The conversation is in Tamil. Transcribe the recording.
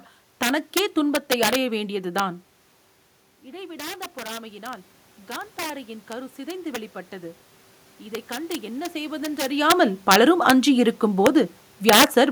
தனக்கே துன்பத்தை அடைய வேண்டியதுதான் இடைவிடாத பொறாமையினால் காந்தாரியின் கரு சிதைந்து வெளிப்பட்டது இதைக் கண்டு என்ன செய்வதென்றறியாமல் பலரும் அஞ்சியிருக்கும் போது வியாசர்